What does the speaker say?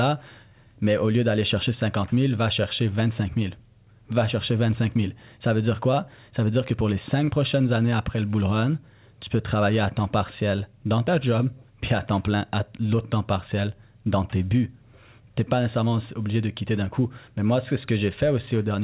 bla, bla, mais au lieu d'aller chercher 50 000, va chercher 25 000 va chercher 25 000. Ça veut dire quoi? Ça veut dire que pour les cinq prochaines années après le bull run, tu peux travailler à temps partiel dans ta job, puis à temps plein, à l'autre temps partiel dans tes buts. Tu n'es pas nécessairement obligé de quitter d'un coup. Mais moi, c'est ce que j'ai fait aussi au dernier